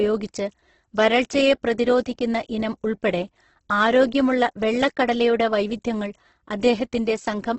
ഉപയോഗിച്ച് വരൾച്ചയെ പ്രതിരോധിക്കുന്ന ഇനം ഉൾപ്പെടെ, ആരോഗ്യമുള്ള വെള്ളക്കടലയുടെ വൈവിധ്യങ്ങൾ അദ്ദേഹത്തിന്റെ സംഘം